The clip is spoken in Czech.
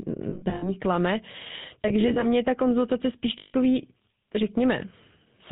zdání klame. Takže za mě ta konzultace spíš takový, řekněme,